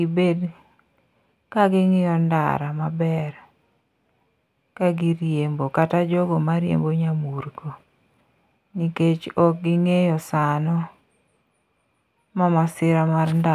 gibed kaging'iyo ndara maber ka giriembo, kata jogo mariembo nyamburko, nikech ok ging'eyo sano ma masira mar